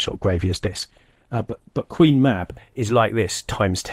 sort of gravy as this. Uh, but but Queen Mab is like this times ten.